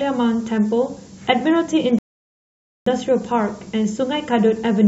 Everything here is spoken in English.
Kaliamman Temple Admiralty Industrial Park and Sungei Kadut